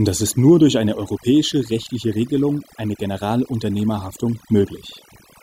Das ist nur durch eine europäische rechtliche Regelung, eine Generalunternehmerhaftung, möglich.